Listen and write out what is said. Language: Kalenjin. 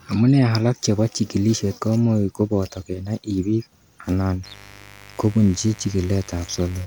Amune alak chebo chikilisiet komuch koboto kenai ibik ana kobunji chikiletab solot.